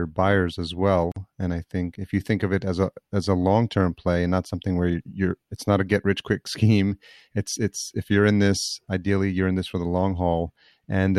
buyers as well. And I think if you think of it as a as a long term play and not something where you're it's not a get rich quick scheme. It's it's if you're in this, ideally you're in this for the long haul. And